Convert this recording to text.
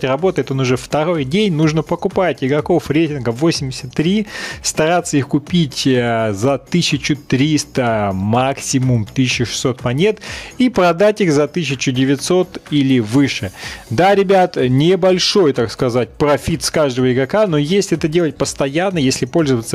работает он уже второй день, нужно покупать игроков рейтинга 83, стараться их купить а, за 1300, максимум 1600 монет и продать их за 1900 или выше. Да, ребят, небольшой, так сказать, профит с каждого игрока, но если это делать постоянно, если пользоваться